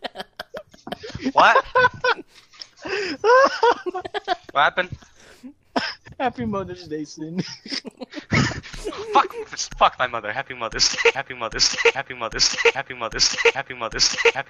what? what happened? Happy Mother's Day, Xin. fuck, fuck my mother, happy Mother's Day.